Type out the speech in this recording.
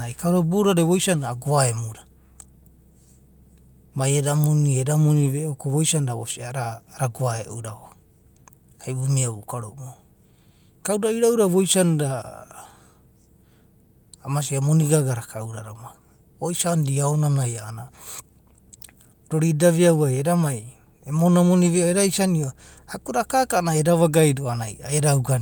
kauda bouda voisanida a’anana goaemu da mai edam oni e, eda moni veo ko voisanida vosia a’adada goaeu da, ok vumia vu kara bou. Kauda irau dada voisanda, amasia, moni gaga da koudada, voisandia aonanai a’anana, rori da eda veau ei, eda mai ona moni veo eda isario, ago da kaka a’anana ai eda vagai dono a’anana ai eda uganio,